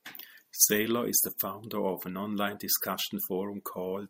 Sailer is the founder of an online discussion forum called